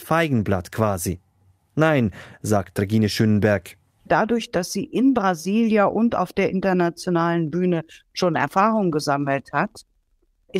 Feigenblatt quasi? Nein, sagt Regine Schönenberg. Dadurch, dass sie in Brasilia und auf der internationalen Bühne schon Erfahrung gesammelt hat, ist